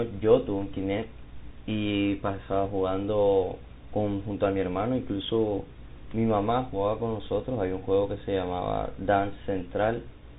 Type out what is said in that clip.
yo tuve un Kinect y pasaba jugando con, junto a mi hermano, incluso mi mamá jugaba con nosotros, había un juego que se llamaba Dance Central,